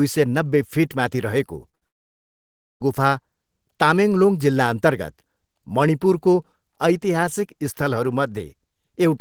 दुई सय नब्बे फिटमाथि रहेको गुफा तामेङ्ग्लोङ जिल्लाअन्तर्गत मणिपुरको ऐतिहासिक स्थलहरूमध्ये एउटा